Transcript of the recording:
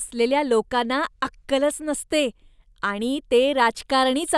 असलेल्या लोकांना अक्कलच नसते आणि ते राजकारणीच